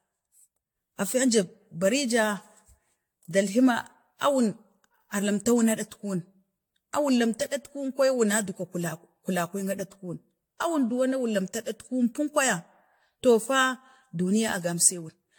afan ja bari ja, dalhima awun a lamta wun aɗatkuwun, awun lamta aɗet kuwun kwaya, wunat, wunat gwa kulenig, kuleikulan aɗatkuwun, awun dowon na wun lamtu aɗatkuwun pum kwaya to fa duniya, a gamesewun,